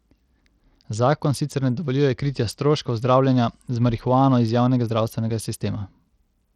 Zakon sicer ne dovoljuje kritja stroškov zdravljenja z marihuano iz javnega zdravstvenega sistema.